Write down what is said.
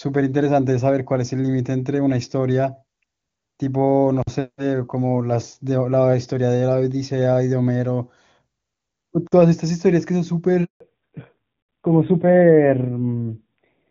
súper interesante de saber cuál es el límite entre una historia, tipo, no sé, como las de la historia de la Odisea y de Homero, o todas estas historias que son súper, como súper mm,